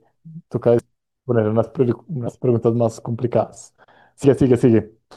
Toca es poner unas, pre- unas preguntas más complicadas. Sigue, sigue, sigue.